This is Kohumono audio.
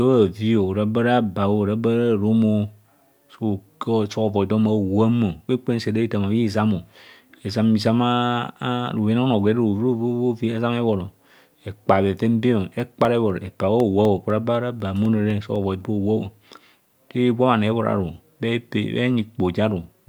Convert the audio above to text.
ado bhaavi, ora bo ora ba, ora ba bhara bharomo, sa oroo do mama howab mo, kwen kwen sa era ethama bhaizam, szam izam a robhen onoo gwere rovovio. Ezam ebboro ekpɛa bheven be, ekpaarebhoro epa bha howauo, opoora be bhara bhumono sa ovoi be howab o. Sa ewab ani ebhoro sa bheenyi ikpoho ji aru